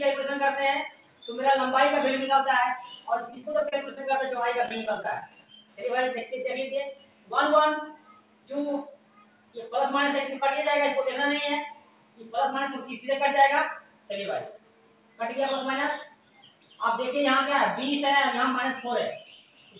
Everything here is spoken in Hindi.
कैलकुलेशन करते हैं तो मेरा लंबाई का वैल्यू निकलता है और इसको जब कैलकुलेशन करते हैं चौड़ाई का वैल्यू निकलता है चलिए भाई देखते देख लीजिए वन वन टू ये प्लस माइनस है कट ही जाएगा इसको देखना नहीं है ये प्लस माइनस सीधे कट जाएगा चलिए भाई कट गया प्लस माइनस आप देखिए यहाँ क्या है बीस है यहाँ माइनस फोर है